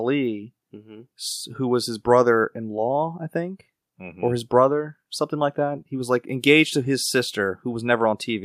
Khali, mm-hmm. who was his brother in law, I think, mm-hmm. or his brother, something like that. He was like engaged to his sister, who was never on TV.